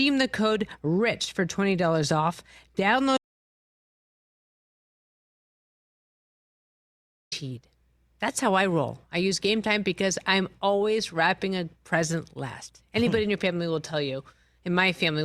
the code RICH for $20 off. Download guaranteed. That's how I roll. I use game time because I'm always wrapping a present last. Anybody in your family will tell you and my family